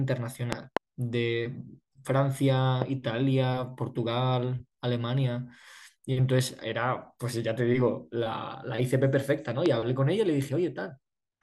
internacional de Francia, Italia, Portugal, Alemania. Y entonces era, pues ya te digo, la, la ICP perfecta, ¿no? Y hablé con ella y le dije, oye, tal